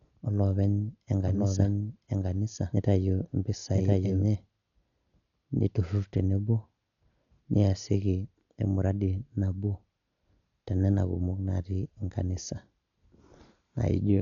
oloopeny enkanisa nitayu impisai enye nitururur tenebo neasieki emuradi nabo tena kumok natii enkanisa naijo